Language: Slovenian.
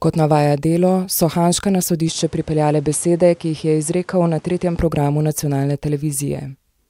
Kot navaja Delo, so Hanžka na sodišče pripeljale besede, ki jih je izrekel na tretjem programu nacionalne televizije.